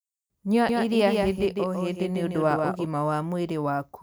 Nyua iria hĩndĩ o hĩndĩ nĩũndu wa ũgima wa mwĩrĩ waku